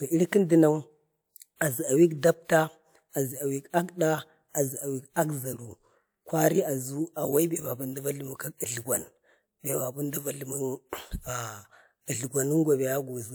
iri kəndənau aʒu awik tapta, awik agda, aʒu awik be əmda vajlumu. ah-ətlgwanəngwa be a wuʒgo